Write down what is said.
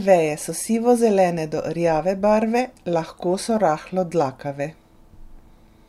veje so sivozelene do rjave barve, lahko so rahlo dlakave.